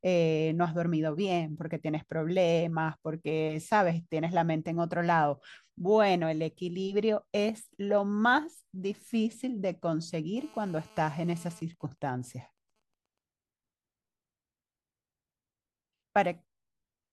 eh, no has dormido bien, porque tienes problemas, porque, sabes, tienes la mente en otro lado. Bueno, el equilibrio es lo más difícil de conseguir cuando estás en esas circunstancias. Para,